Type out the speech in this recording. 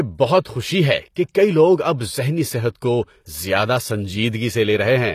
بہت خوشی ہے کہ کئی لوگ اب ذہنی صحت کو زیادہ سنجیدگی سے لے رہے ہیں۔